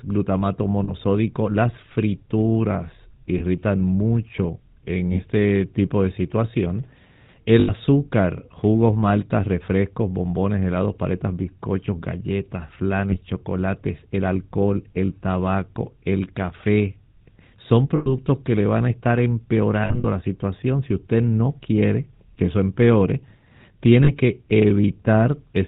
glutamato monosódico, las frituras irritan mucho en este tipo de situación. El azúcar, jugos, maltas, refrescos, bombones, helados, paletas, bizcochos, galletas, flanes, chocolates, el alcohol, el tabaco, el café, son productos que le van a estar empeorando la situación. Si usted no quiere que eso empeore, tiene que evitar ese